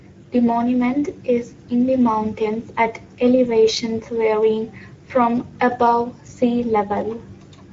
The monument is in the mountains at elevations varying from above sea level.